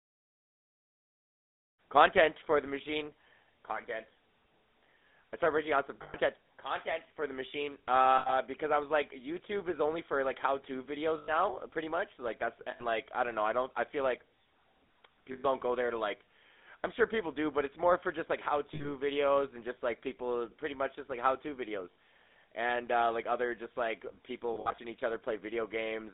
content for the machine. Content. I started working on some content content for the machine uh because I was like YouTube is only for like how to videos now pretty much like that's and like I don't know I don't I feel like people don't go there to like I'm sure people do, but it's more for just like how to videos and just like people pretty much just like how to videos and uh, like other just like people watching each other play video games